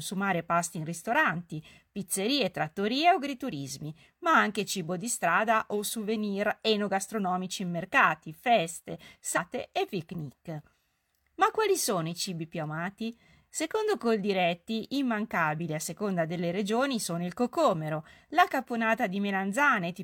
consumare pasti in ristoranti, pizzerie, trattorie o agriturismi, ma anche cibo di strada o souvenir enogastronomici in mercati, feste, grigliate e picnic. Ma quali sono i cibi più amati? Secondo Coldiretti, immancabili a seconda delle regioni sono il cocomero, la caponata di melanzane